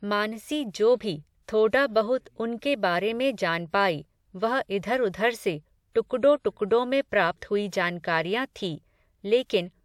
मानसी जो भी, थोडा बहुत उनके बारे में जान पाई, वह इधर उधर से, टुकडों टुकडों में, प्राप्त हुई जानकारियां थी, लेकिन,